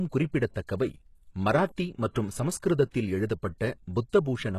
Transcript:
குறிப்பிடத்தக்கவை மராத்தி மற்றும் சமஸ்கிருதத்தில் எழுதப்பட்ட புத்தபூஷணம்